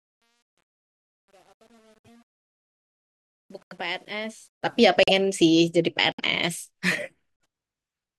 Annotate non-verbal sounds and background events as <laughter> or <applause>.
swasta. Nggak, nggak apa namanya. Bukan PNS. Tapi ya pengen sih jadi PNS. <laughs>